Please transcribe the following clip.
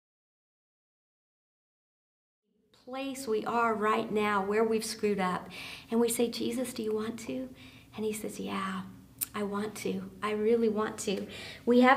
the mess ups, all the heartaches every place we are right now where we've screwed up. And we say, Jesus, do you want to? And he says, Yeah, I want to. I really want to. We have